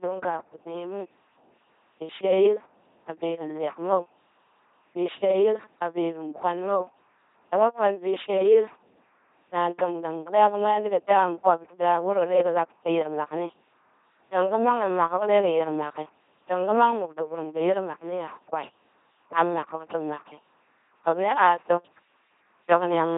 gunga tong kut ni yi mu, bishieyil a bi ga̱nliak mou, bishieyil a biga̱n nkwan mou, la ga̱ kwan bishieyil naan, tong ɗa ga̱ muen da̱ga̱ taa a nƙwapnda ɗe ga̱lap ga̱yir mmak nni, tong ga̱mang a mmak hok ɗe ga̱yir mmak yi, tong ga̱mang mmuk nda̱gurum ɗe ga̱yir yi nni wa, kwai a mmak hok ta̱ mmak yi, muop yi aas dok